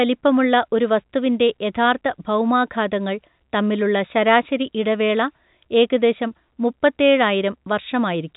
വലിപ്പമുള്ള ഒരു വസ്തുവിന്‍റെ യഥാർത്ഥ ഭൗമാഘാതങ്ങൾ തമ്മിലുള്ള ശരാശരി ഇടവേള ഏകദേശം മുപ്പത്തേഴായിരം വർഷമായിരിക്കും.